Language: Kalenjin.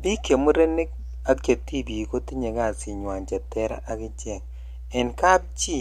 bik chemurenik ak chetibik kotinyee kasinywan cheterter, en kapchi